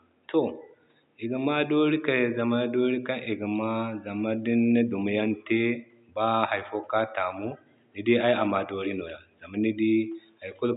To igama doori kay zama dori kan igama zama dinna dumiyan te ba hari fo ka tam ni dii ay ama doori nwa Zama ni dii hari kulu